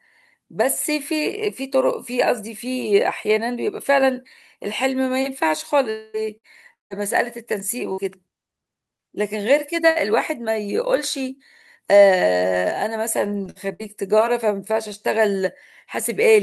بس في في طرق في قصدي في احيانا بيبقى فعلا الحلم ما ينفعش خالص زي آه، مساله التنسيق وكده لكن غير كده الواحد ما يقولش آه، انا مثلا خريج تجاره فما ينفعش اشتغل حاسب آلي